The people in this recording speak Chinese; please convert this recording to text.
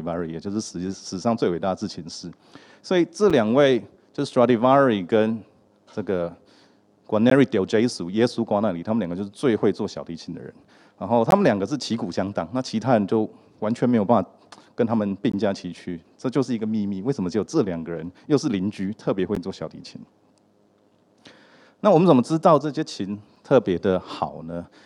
也就是史史上最伟大的制琴师。所以这两位就是 Stradivari 跟这个 g u a n e r i di j e s u 耶稣瓜那里，他们两个就是最会做小提琴的人。然后他们两个是旗鼓相当，那其他人就完全没有办法跟他们并驾齐驱。这就是一个秘密，为什么只有这两个人又是邻居，特别会做小提琴？那我们怎么知道这些琴特别的好呢？